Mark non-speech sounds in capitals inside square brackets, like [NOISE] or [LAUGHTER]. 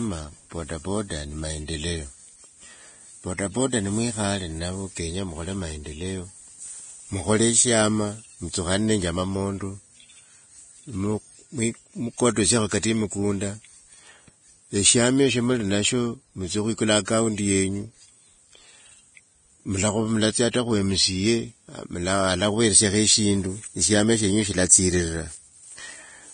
bodaboda ni maendeleo. Bodaboda ni mwikhale ni navo kenya mukhole maendeleo, mukhole shiama mutsukhanenje mamondo mu, [HESITATION] mukotesiako kata mikunda, eshama esho muli nasho mutsia khwikula account yenyu, ola, mlatsya hata khu mca mla, alakhweresiakho eshindu shama shenyu shilatsarira.